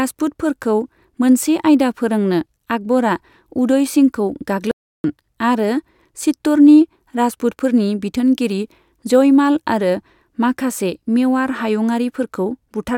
राजपुतफोरखौ मोनसे आयदा फोरोंनो आकबरा उदय सिंहखौ गाग्लोबदोंमोन आरो चित्त'रनि राजपुतफोरनि बिथोनगिरि जयमाल आरो माखासे मेवार हायुंआरिफोरखौ